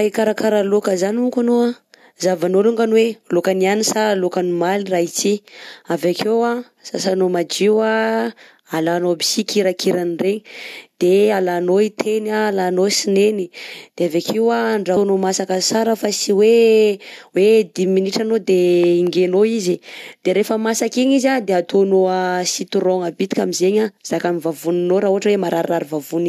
hikarakara laoka zany moko anao a zahavanao alongany hoe laoka niany sa laoka nomaly raha ity, avy akeo an sasanao madio, alanao aby sy kiranirany regny, de alanao i teny an, alanao tsineny, de avy akio a andrahoina ataonao masaka sara fa tsy hoe hoe dimy minitra anao de ingenao izy, de rehefa masaka igny izy a de ataonao citron bitika aminjegny zakany vavoninao raha ohatra hoe mararirary vavony